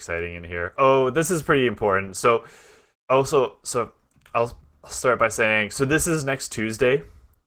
exciting in here? Oh, this is pretty important. So, also, so I'll, I'll start by saying so this is next Tuesday